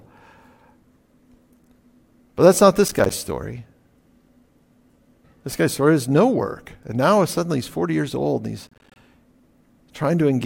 But that's not this guy's story. This guy of has no work, and now suddenly he's 40 years old and he's trying to